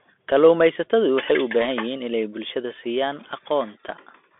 Kalluumaysatadu waxay u baahan yihiin inay bulshada siiyaan aqoonta.